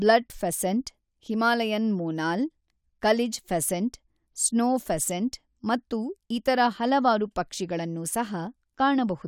Blood pheasant, Himalayan monal, kalij pheasant, snow pheasant ಮತ್ತು ಇತರ ಹಲವಾರು ಪಕ್ಷಿಗಳನ್ನು ಸಹ ಕಾಣಬಹುದು.